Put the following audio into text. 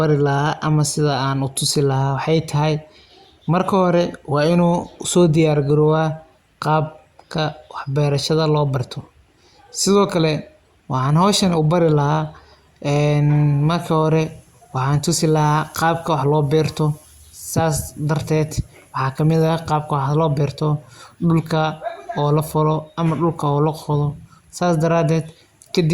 ubari laxa ama sidan utusi laxa waxay taxay marka hore waa inusoodiyar garowa qabka wax beerashada loo barto sidokale waxan howshan ubari laxa een marka hore waxan tusi laxa qabka wax looberto sas darted waxa kamid ah qabka wax loberto dula oo lafalo ama dulka oo laqoda kadib